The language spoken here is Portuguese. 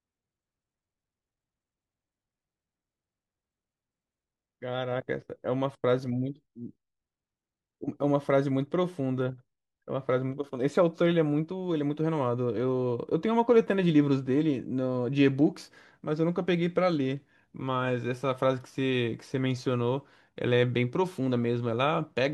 Caraca, essa é uma frase muito, é uma frase muito profunda. É uma frase muito profunda. Esse autor, ele é muito, ele é muito renomado. Eu, eu tenho uma coletânea de livros dele, no, de e-books, mas eu nunca peguei pra ler. Mas essa frase que você, que você mencionou, ela é bem profunda mesmo. Ela pega